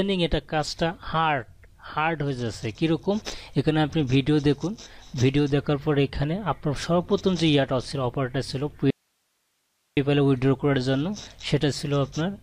ইদানিং এটা কাজটা হার্ড হার্ড হয়ে যাচ্ছে কীরকম এখানে আপনি ভিডিও দেখুন ভিডিও দেখার পর এখানে আপনার সর্বপ্রথম যে ইয়াটা ছিল অপারটা ছিল পুইড পেপ্যালে উইড্র করার জন্য সেটা ছিল আপনার